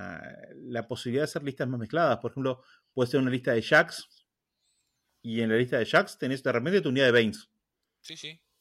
la, posibilidad de hacer listas más mezcladas. Por ejemplo, puede ser una lista de Jacks y en la lista de Jacks tenés de repente tu unidad de Baines. Sí, sí.